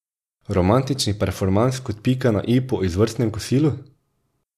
Romantični performans kot pika na i po izvrstnem kosilu?